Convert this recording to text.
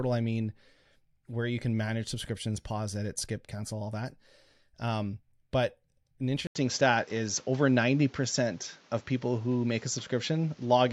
I mean where you can manage subscriptions, pause, edit, skip, cancel, all that. Um, but an interesting stat is over 90% of people who make a subscription log